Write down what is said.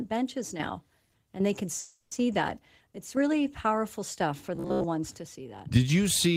benches now, and they can see that it's really powerful stuff for the little ones to see that. Did you see